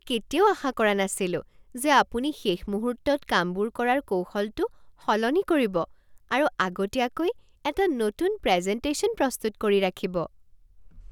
কেতিয়াও আশা কৰা নাছিলো যে আপুনি শেষ মুহূৰ্তত কামবোৰ কৰাৰ কৌশলটো সলনি কৰিব আৰু আগতীয়াকৈ এটা নতুন প্ৰেজেণ্টেশ্যন প্ৰস্তুত কৰি ৰাখিব।